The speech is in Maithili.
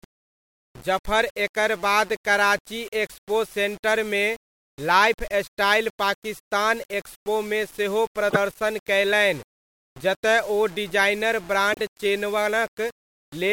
जफर एकर बाद कराची एक्सपो सेण्टरमे लाइफस्टाइल पाकिस्तान एक्सपोमे सेहो प्रदर्शन कयलनि जतय ओ डिजाइनर ब्राण्ड चेनवनक